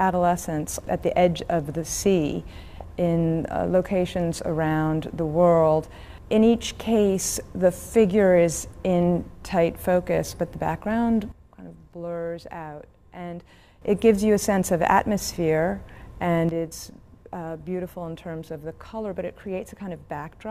adolescents at the edge of the sea in uh, locations around the world. In each case, the figure is in tight focus, but the background kind of blurs out. And it gives you a sense of atmosphere, and it's uh, beautiful in terms of the color, but it creates a kind of backdrop